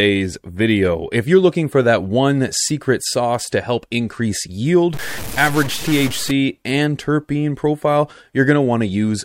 today's video. If you're looking for that one secret sauce to help increase yield, average THC, and terpene profile, you're going to want to use